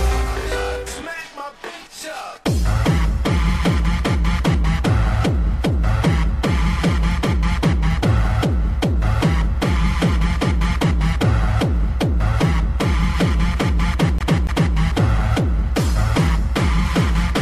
Thank Bye.